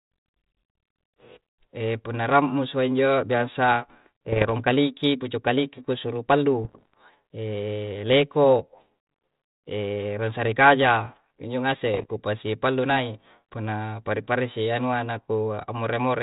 punara'musu injo biansa rong kaliki, mpcu kaliliki ko suru pa'lu, lekko, resali kaja, injo ase ko pasi pallu nae, kuna pare-pare si a' nua nako amorre-morre